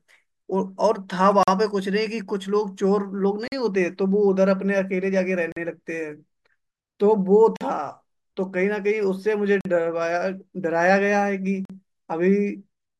और और था वहां पे कुछ नहीं कि कुछ लोग चोर लोग नहीं होते तो वो उधर अपने अकेले जाके रहने लगते हैं तो वो था तो कहीं ना कहीं उससे मुझे डरवाया डराया गया है कि अभी